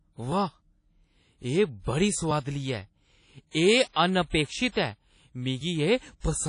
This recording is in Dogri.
वाह! एह् बड़ी सुआदली ऐ, एह् अनअपेक्षत ऐ। मिगी एह् पसंद